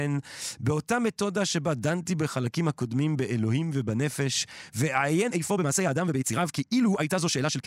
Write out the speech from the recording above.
באותה מתודה שבה דנתי בחלקים הקודמים באלוהים ובנפש, ואעיין איפה במעשי האדם וביציריו, כאילו הייתה זו שאלה של